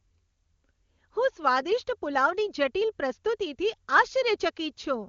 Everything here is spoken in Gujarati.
હું સ્વાદિષ્ટ પુલાવની જટિલ પ્રસ્તુતિથી આશ્ચર્યચકિત છું.